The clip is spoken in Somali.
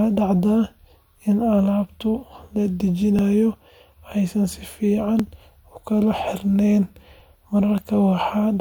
dhacda in alaabta la dejinayo aysan si fiican u kala xirnayn, markaa waxay